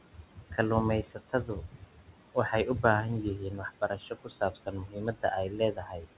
Kalluumaysatadu waxay u baahan yihiin waxbarasho ku saabsan muhiimadda ay leedahay